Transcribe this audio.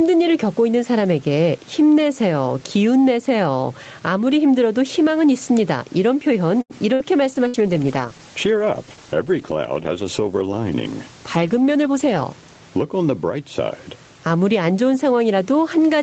힘든 일을 겪고 있는 사람에게 힘내세요. 기운 내세요. 아무리 힘들어도 희망은 있습니다. 이런 표현 이렇게 말씀하시면 됩니다. Cheer up. Every cloud has a silver lining. 밝은 면을 보세요. Look on the bright side. 아무리 안 좋은 상황이라도 한 가지